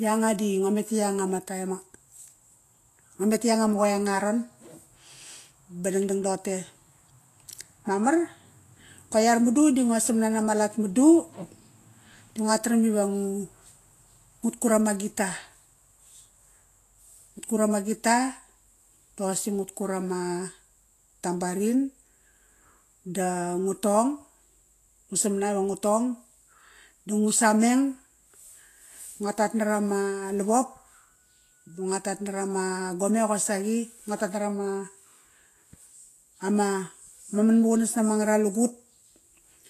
Ianga di ngo min na ianga ngo met ta ianga ma qoe anga ra ron ba dangdang toqote. Mamar, gua iar madu di ngua sama nama lat madu, ingua taram iva ngu ngut kut ama guitar. Ngut kut ama guitar, da dosaqi ngut kut ama tambourine, da ngu to’ong, ngu sama va ngu to’ong, da ngu sameng, ngua tat nara ma lavop, da ngua tat narama gome qosaqi, ngua tat narama ama manmaqunas nama ngaralugut,